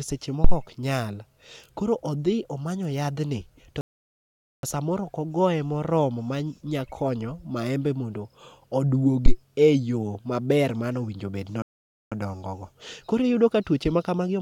seche moko ok nyal. Koro odhi omanyo yadhni to samoro ok ogoye moromo ma nyakonyo maembe mondo odwog e yo maber mano winj obed ni odongogo. Koro iyudo ka twoche ma kamagi